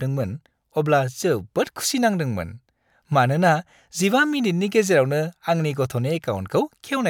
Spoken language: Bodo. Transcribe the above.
हाबदोंमोन अब्ला जोबोद खुसि नांदोंमोन, मानोना 15 मिनिटनि गेजेरावनो आंनि गथ'नि एकाउन्टखौ खेवनाय